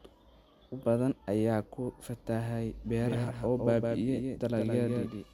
u badan ayaa ku fatahay beeraha oo baabi'iyay dalagyadii.